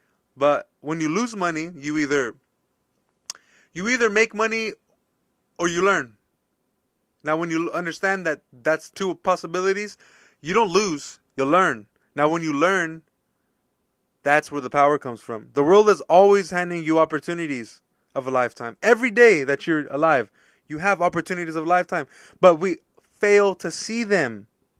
But when you lose money, you either you either make money or oh, you learn. Now, when you understand that that's two possibilities, you don't lose, you learn. Now, when you learn, that's where the power comes from. The world is always handing you opportunities of a lifetime. Every day that you're alive, you have opportunities of a lifetime, but we fail to see them